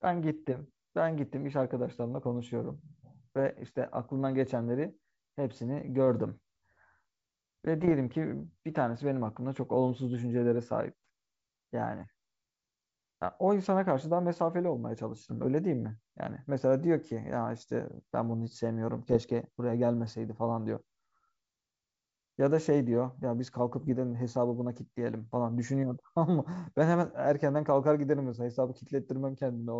Ben gittim. Ben gittim. iş arkadaşlarımla konuşuyorum. Ve işte aklımdan geçenleri hepsini gördüm. Ve diyelim ki bir tanesi benim hakkımda çok olumsuz düşüncelere sahip. Yani ya o insana karşı daha mesafeli olmaya çalıştım. Öyle değil mi? Yani mesela diyor ki ya işte ben bunu hiç sevmiyorum. Keşke buraya gelmeseydi falan diyor. Ya da şey diyor ya biz kalkıp gidelim hesabı buna kilitleyelim falan düşünüyor. Ama ben hemen erkenden kalkar giderim mesela hesabı kilitlettirmem kendime